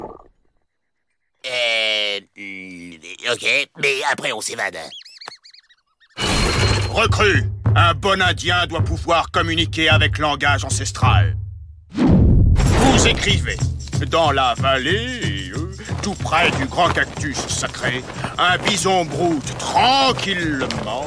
Euh... Hmm, ok, mais après on s'évade. Recrue Un bon indien doit pouvoir communiquer avec langage ancestral. Vous écrivez dans la vallée... Euh, tout près du grand cactus sacré, un bison broute tranquillement